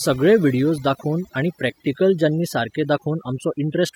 सगळे व्हिडियोज दाखोवन आनी प्रॅक्टिकलजांनी सारकें दाखोवन आमचो इंट्रॅस्ट